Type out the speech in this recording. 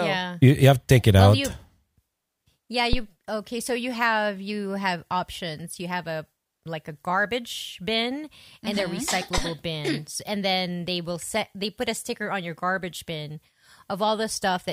yeah. You, you have to take it Well, out. you- yeah, you okay, so you have you have options. You have a like a garbage bin and a mm-hmm. recyclable bin. And then they will set they put a sticker on your garbage bin of all the stuff that